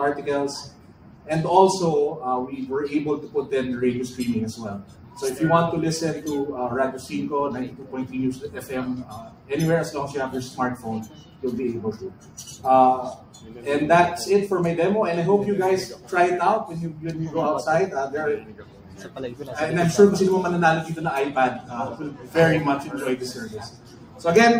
articles. And also, uh, we were able to put in radio streaming as well. So if you want to listen to uh, Radio 5, 92.3 News FM, uh, anywhere as long as you have your smartphone, you'll be able to. And that's it for my demo. And I hope you guys try it out when you, when you go outside. Uh, there, and I'm sure kung sino mo mananalo dito na iPad uh, will very much enjoy the service. So again,